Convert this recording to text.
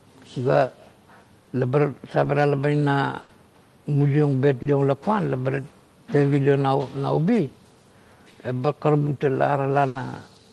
ga la ba save tang la ba ma betlion lakuan la bar terigiliong neubi, eba karabut tala, tala na